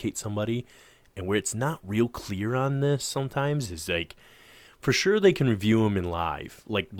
somebody and where it's not real clear on this sometimes is like, for sure they can review them in live, like